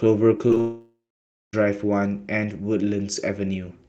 Clover Close Drive one and Woodlands Avenue